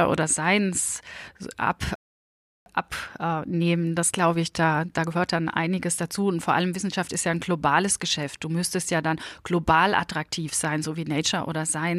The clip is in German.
oder Science abnehmen. Ab, äh, das glaube ich, da, da gehört dann einiges dazu. Und vor allem Wissenschaft ist ja ein globales Geschäft. Du müsstest ja dann global attraktiv sein, so wie Nature oder Science